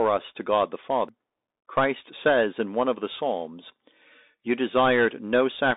us to God the Father, Christ says in one of the Psalms, You desired no